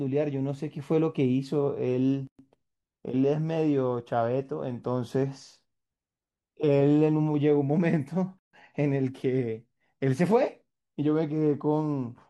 yo no sé qué fue lo que hizo, él, él es medio chaveto, entonces él en un- llegó un momento en el que él se fue y yo me quedé con,